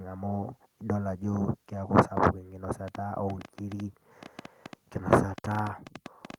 amu idol ajo keeku sapuk enkinosata oonkiri, enkinosata